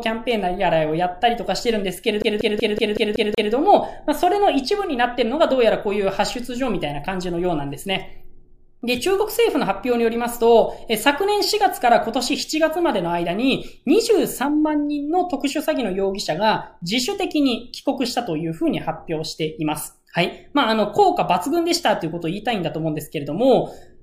キャンペーンやらをやったりとかしてるんですけれども、まあ、それの一部になってるのがどうやらこういう発出所みたいな感じのようなんですね。で、中国政府の発表によりますと、昨年4月から今年7月までの間に23万人の特殊詐欺の容疑者が自主的に帰国したというふうに発表しています。はい。まあ、あの、効果抜群でしたということを言いたいんだと思うんですけれども、